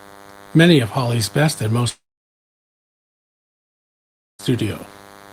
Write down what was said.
Many of Holly's best and most studio.